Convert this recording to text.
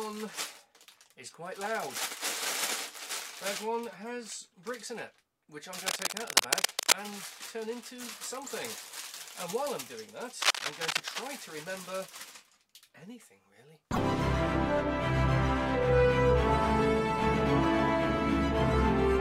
one is quite loud. Bag one has bricks in it, which I'm going to take out of the bag and turn into something. And while I'm doing that, I'm going to try to remember anything really.